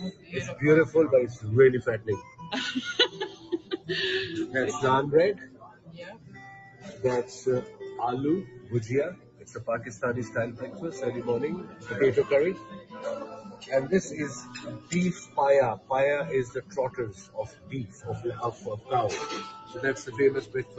beautiful. It's beautiful, but it's really fattening. That's naan bread. That's uh, aloo bhujia. It's a Pakistani style breakfast, early morning, potato curry. And this is beef paya. Paya is the trotters of beef, of, of, of cow. So that's the famous breakfast